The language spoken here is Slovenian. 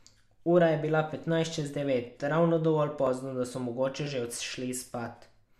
Ura je bila petnajst čez devet, ravno dovolj pozno, da so mogoče že odšli spat.